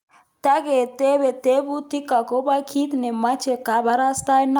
Tagetebe tebutiik agobo kiit nemeche kabarastaenoto